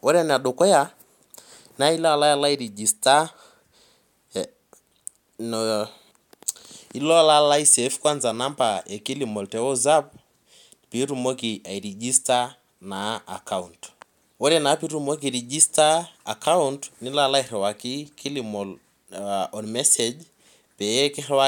ore enedukuya na ilo ai register ilo aisafe nambai ekilimal tewozap ore pitumoki ai register account nilo airiwaki kilimal ormesej pekiriwaki